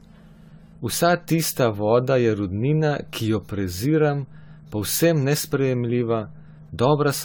Vsa tista voda je rudnina, ki jo preziram, povsem nesprejemljiva, dobra